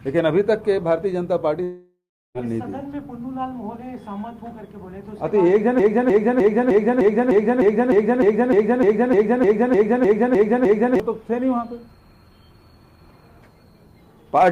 लेकिन अभी तक के भारतीय जनता पार्टी बयान नहीं सदन में पुन्नूलाल मोहले सहमत हो करके बोले तो अरे एक जने प्रतुप थे नहीं वहां पे पार्टी